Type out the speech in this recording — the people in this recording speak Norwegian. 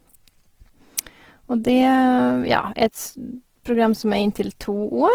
Og det, v ja, er et program som er inntil to år.